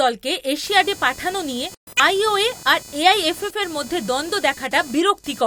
দলকে এশিয়াডে পাঠানো নিয়ে আই ও এ আর এ আই এফ এফ এর মধ্যে দ্বন্দ্ব দেখাটা বিরক্তিকর।